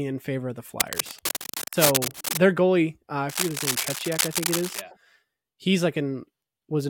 in favor of the Flyers. So their goalie, uh, I forget his name, Tretiak, I think it is. Yeah. He's like an was an